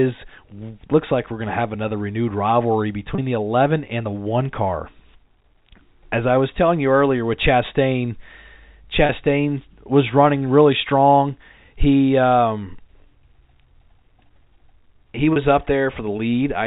is looks like we're going to have another renewed rivalry between the 11 and the 1 car. As I was telling you earlier with Chastain, Chastain was running really strong. He um, he was up there for the lead. I